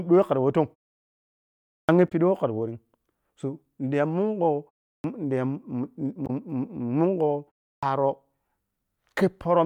dakkubu ti khira gho kari worri tong angyi pidi khari worri’m diya mungho mungho paro kheb oro